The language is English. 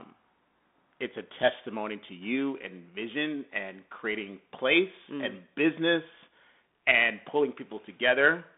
it's a testimony to you and vision and creating place mm. and business and pulling people together.